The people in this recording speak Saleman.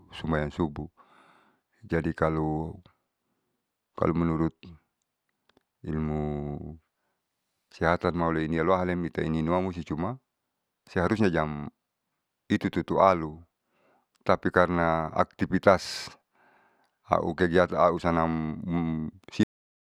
sumbayan subuh. jadi kalo kalo menurut ilmusiatan itaininuam ita cuma seharusnya jam itu tutu alu tapi karna aktivitas aukegiatan ausanam sibuk